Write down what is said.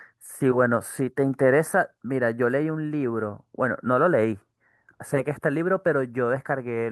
Sí, bueno, si te interesa, mira, yo leí un libro, bueno, no lo leí, sé que está el libro, pero yo descargué,